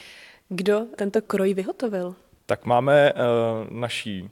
Kdo tento kroj vyhotovil? Tak máme eh, naší